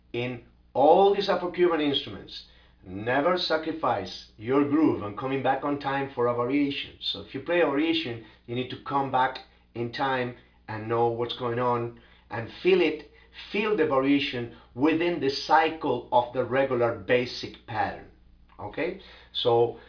in all these Afro-Cuban instruments, never sacrifice your groove and coming back on time for a variation. So if you play a variation, you need to come back in time and know what's going on and feel it feel the variation within the cycle of the regular basic pattern. Okay, so